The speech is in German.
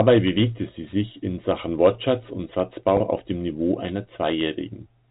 Dabei bewegte sie sich in Sachen Wortschatz und Satzbau auf dem Niveau einer Zweijährigen.